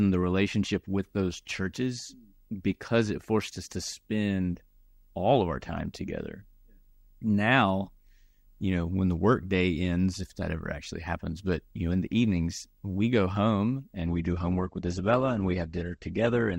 the relationship with those churches because it forced us to spend all of our time together. Now, you know, when the workday ends, if that ever actually happens, but you know, in the evenings, we go home and we do homework with Isabella and we have dinner together. And